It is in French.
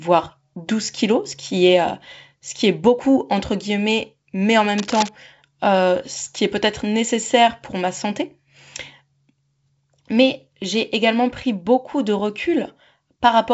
voire 12 kilos, ce qui est, euh, ce qui est beaucoup, entre guillemets, mais en même temps, euh, ce qui est peut-être nécessaire pour ma santé. Mais j'ai également pris beaucoup de recul par rapport